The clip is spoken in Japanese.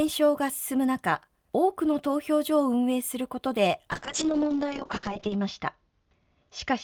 少が進む中、多くの投票所を運営することで赤字の問題を抱えていました。しか